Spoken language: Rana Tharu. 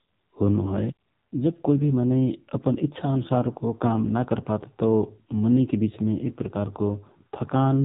होनो हए । जव कोइ भि मनै अपन इच्छा अनुसारको काम नकरपात हए तव मनै के विचमे एक प्रकारको थकान